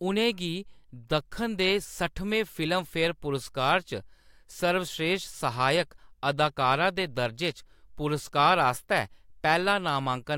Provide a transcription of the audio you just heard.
उʼनें गी दक्खन दे सट्ठमें फिल्मफेयर पुरस्कार च सर्वश्रेश्ठ सहायक अदाकारा दे दर्जे च पुरस्कार आस्तै पैह्‌‌ला नामांकन